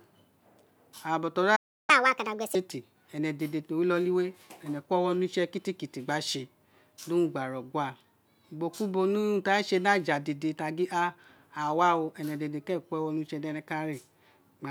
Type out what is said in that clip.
ira bobo ira ghon ma wa aghan ka gba esote ene dédé to wi inoli wé éne ko ẹwọ ni use kili gba sé di urun gba ré ogue ubo ki ubo ni urun ti a sé ni aja dédé ti a gin awa o ene dedé keren ko awo ni use di ene ka re gba